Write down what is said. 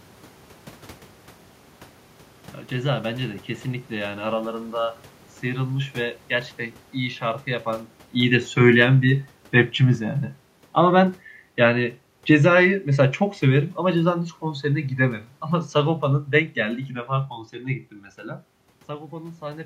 Ya Ceza bence de kesinlikle yani aralarında sıyrılmış ve gerçekten iyi şarkı yapan, iyi de söyleyen bir rapçimiz yani. Ama ben yani Ceza'yı mesela çok severim ama Ceza'nın hiç konserine gidemedim. Ama Sagopa'nın denk geldi. iki defa konserine gittim mesela. Sagopa'nın sahne